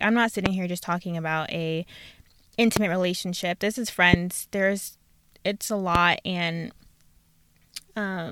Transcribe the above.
i'm not sitting here just talking about a intimate relationship this is friends there's it's a lot and um